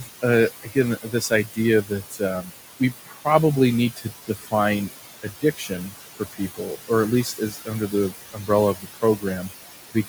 uh, again, this idea that um, we probably need to define addiction for people, or at least as under the umbrella of the program,